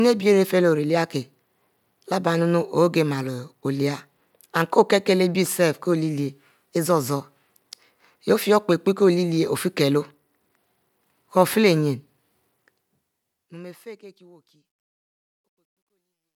ari bie fie yeh ori lie kie leh bie nunu ogari mele olie amd ƙo kele ari bie spe ezoro zoro yeh ofie yah okpie-ko hie-iyieh ofie kelo ofie youh igielo okinnu inne bie chiri